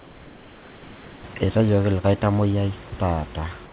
Etayioki likai tamuoyia taata